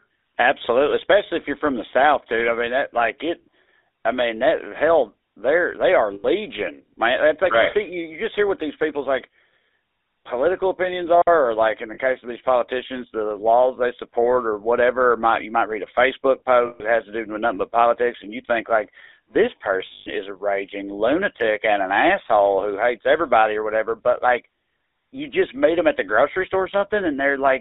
Absolutely, especially if you're from the South, dude. I mean, that like it. I mean, that hell, they're they are legion, man. That's like right. you see, you, you just hear what these people's like political opinions are, or like in the case of these politicians, the laws they support or whatever. Might you might read a Facebook post has to do with nothing but politics, and you think like this person is a raging lunatic and an asshole who hates everybody or whatever. But like you just meet them at the grocery store or something, and they're like